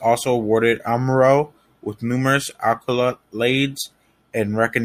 also awarded Amuro with numerous accolades and